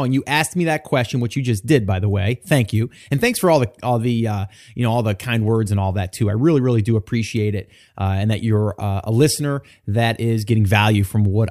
and you asked me that question, which you just did, by the way, thank you. And thanks for all the, all the, uh, you know, all the kind words and all that too. I really, really do appreciate it. Uh, and that you're uh, a listener that is getting value from what